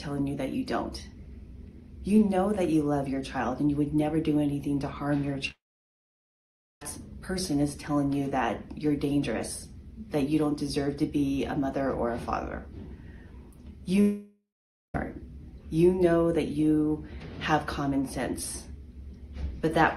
telling you that you don't. You know that you love your child and you would never do anything to harm your child. that person is telling you that you're dangerous, that you don't deserve to be a mother or a father. You smart. You know that you have common sense. But that